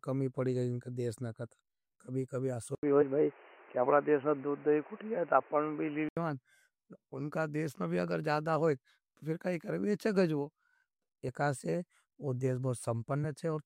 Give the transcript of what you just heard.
उनका देश में भी अगर ज़्यादा होई, तो फिर काई करेंगे। इच्छे गज़वों, एकासे, वो देश बहुत संपन्द है चे। और